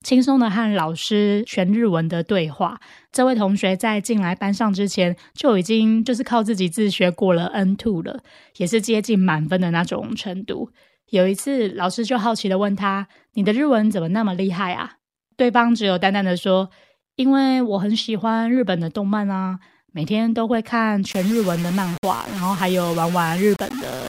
轻松的和老师全日文的对话。这位同学在进来班上之前，就已经就是靠自己自学过了 N two 了，也是接近满分的那种程度。有一次老师就好奇的问他：“你的日文怎么那么厉害啊？”对方只有淡淡的说：“因为我很喜欢日本的动漫啊，每天都会看全日文的漫画，然后还有玩玩日本的